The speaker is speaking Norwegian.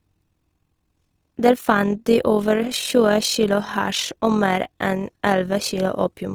Der fant de over 20 kilo hasj og mer enn 11 kilo opium.